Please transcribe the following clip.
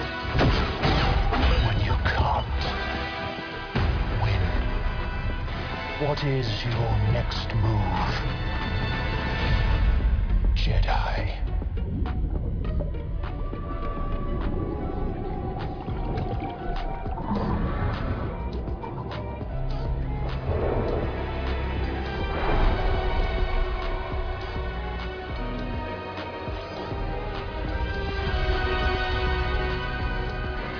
When you can't win. What is your next move?